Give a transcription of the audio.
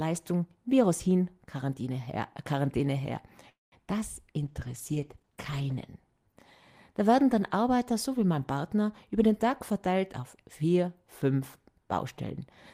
Leistung, Virus hin, Quarantäne her, Quarantäne her. Das interessiert keinen. Da werden dann Arbeiter, so wie mein Partner, über den Tag verteilt auf vier, fünf Baustellen.